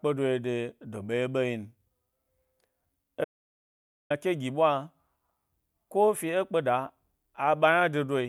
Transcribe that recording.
kpe do ye de do ɓe ye ɓe yin. E ke gi ɓwa ko fi ẻ kpada a ɓa ‘yna de doyi